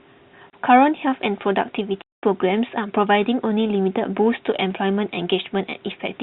current health and productivity programmes are providing only limited boosts to employment engagement and